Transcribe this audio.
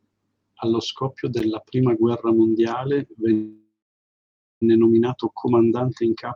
Allo scoppio della Prima guerra mondiale venne nominato Comandante in capo